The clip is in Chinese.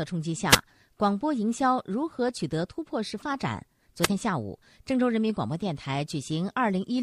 冲击下，广播营销如何取得突破式发展？昨天下午，郑州人民广播电台举行“二零一